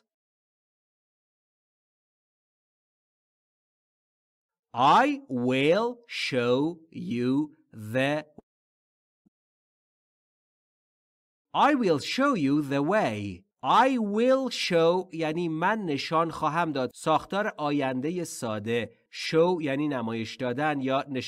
I will show you the I will show you the way. I will show یعنی من نشان خواهم داد ساختار آینده ساده show یعنی نمایش دادن یا